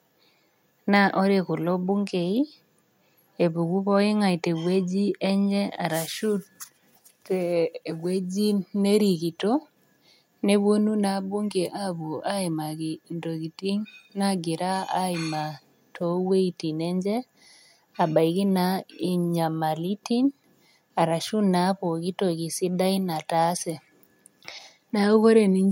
ore kulo bungei epuku poki ngae te wueji enye arashu te wueji nerikito, neponu naa bunge aaponu aapo aimaki intokitin naagira aimaa too wueitin enye abaki naa inyamalitin arashu naa pooki toki sidai nataase, naaku kore ninche,